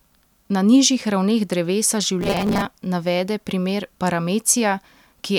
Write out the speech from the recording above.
Na nižjih ravneh drevesa življenja navede primer paramecija, ki